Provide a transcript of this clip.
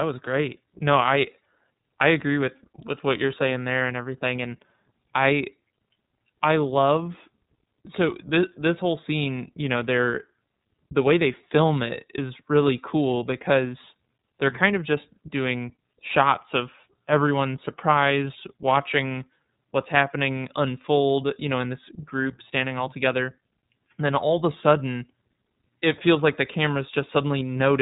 was great. No, I I agree with with what you're saying there and everything and I I love so th- this whole scene, you know, they're the way they film it is really cool because they're kind mm-hmm. of just doing shots of everyone surprised watching what's happening unfold, you know, in this group standing all together. And then all of a sudden, it feels like the cameras just suddenly notice